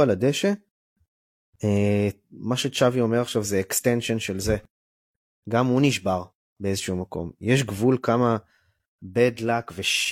על הדשא. אה, מה שצ'אבי אומר עכשיו זה אקסטנשן של זה. גם הוא נשבר באיזשהו מקום. יש גבול כמה bad luck ושיט